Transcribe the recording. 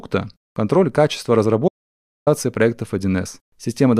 контроль качества разработки реализации проектов 1С. Система